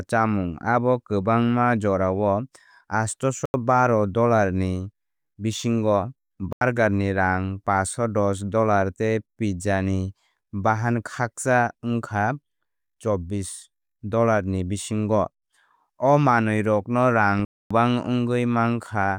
chamung abo kwbangma jorao astoso baroh dollar ni bisingo burger ni rang passo dos dollar tei pizza ni bahan kakcha wngkha chobbish dollar ni bisingo. O manwirok no rang kwbang wngwi mankha